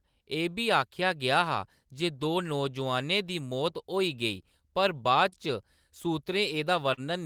एह्‌‌ बी आखेआ गेआ हा जे दो नौजोआनें दी मौत होई गेई पर बाद इच सूत्रें एह्‌‌‌दा बर्णन